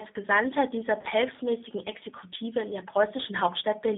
als Gesandter dieser behelfsmäßigen Exekutive in der preußischen Hauptstadt Berlin.